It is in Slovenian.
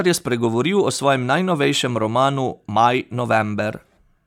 je spregovoril o svojem najnovejšem romanu Maj, november.